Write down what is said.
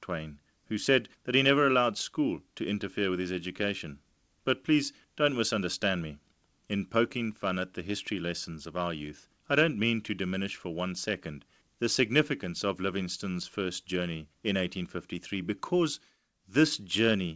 Twain, who said that he never allowed school to interfere with his education. But please don't misunderstand me. In poking fun at the history lessons of our youth, I don't mean to diminish for one second the significance of Livingstone's first journey in 1853 because this journey